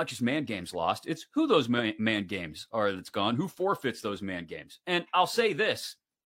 just man games lost, it's who those man, man games are that's gone, who forfeits those man games. And I'll say this